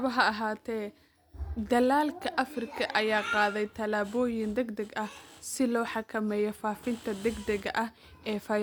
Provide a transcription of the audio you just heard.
ha ahaatee, dalalka Afrika ayaa qaaday tallaabooyin degdeg ah si loo xakameeyo faafitaanka degdegga ah ee